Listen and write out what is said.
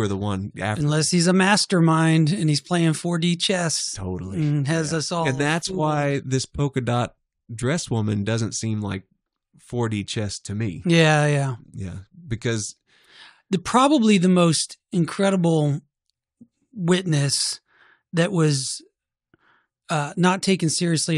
are the one after unless he's a mastermind and he's playing 4d chess totally and has yeah. us all and that's Ooh. why this polka dot dress woman doesn't seem like 4d chess to me yeah yeah yeah because the probably the most incredible witness that was uh, not taken seriously